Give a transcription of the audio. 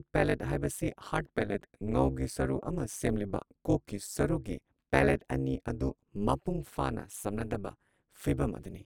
Pellet ꯍꯥꯏꯕꯁꯤ hard palate ꯉꯧꯒꯤ ꯁꯔꯨꯛ ꯑꯃ ꯁꯦꯝꯂꯤꯕ ꯀꯣꯛꯀꯤ ꯁꯔꯨꯒꯤ ꯄꯦꯂꯦꯠ ꯑꯅꯤ ꯑꯗꯨ ꯃꯄꯨꯡ ꯐꯥꯅ ꯁꯝꯅꯗꯕ ꯐꯤꯕꯝ ꯑꯗꯨꯅꯤ꯫